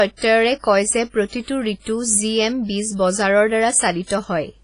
প্ৰত্যয়েৰে কয় যে প্ৰতিটো ঋতু জি এম বীজ বজাৰৰ দ্বাৰা চালিত হয়।